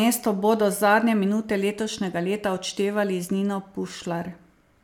mestu bodo zadnje minute letošnjega leta odštevali z Nino Pušlar.